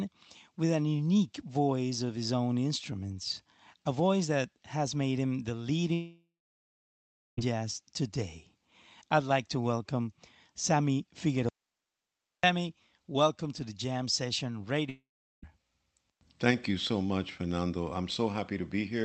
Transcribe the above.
with an unique voice of his own instruments, a voice that has made him the leading jazz today. I'd like to welcome Sammy Figueroa. Sammy, welcome to the Jam Session Radio Thank you so much, Fernando. I'm so happy to be here,